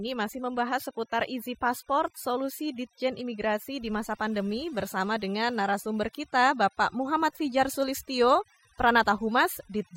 ini masih membahas seputar Easy Passport, solusi Ditjen Imigrasi di masa pandemi bersama dengan narasumber kita Bapak Muhammad Fijar Sulistio, Pranata Humas Ditjen